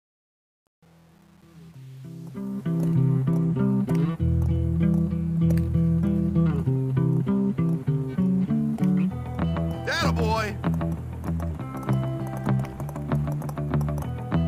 go. boy.